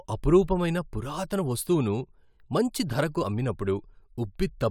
అపురూపమైన పురాతన వస్తువును మంచి ధరకు అమ్మినప్పుడు ఉబ్బి